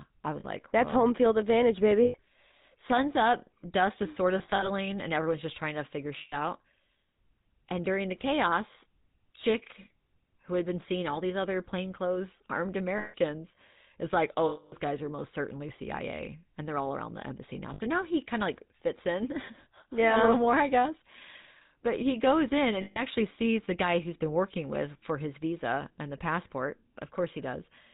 I was like, that's Whoa. home field advantage, baby. Sun's up, dust is sort of settling, and everyone's just trying to figure shit out. And during the chaos, Chick, who had been seeing all these other plainclothes armed Americans, is like, oh, guys are most certainly CIA and they're all around the embassy now. So now he kind of like fits in yeah. a little more, I guess. But he goes in and actually sees the guy he's been working with for his visa and the passport. Of course he does.